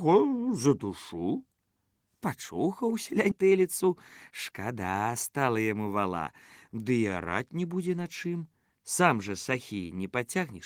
яго задушу пачухаў селянін патэліцу шкада стала яму вала ды да арать не будзе на чым сам же сахі не пацягнеш